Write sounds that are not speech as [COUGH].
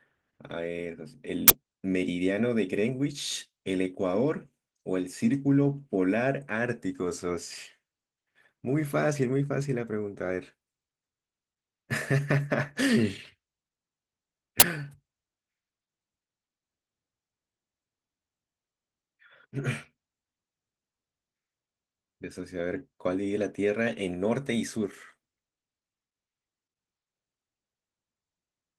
A ver, socio, ¿el meridiano de Greenwich, el Ecuador o el círculo polar ártico, socio? Muy fácil, muy fácil la pregunta. A ver. [LAUGHS] de socio, a ver, ¿cuál divide la Tierra en norte y sur?